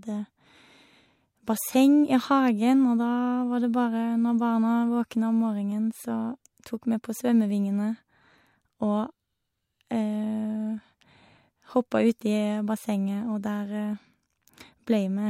basseng i hagen, og da var det bare når barna våkna om morgenen, så tok vi på svømmevingene og hoppa uti bassenget, og der ble vi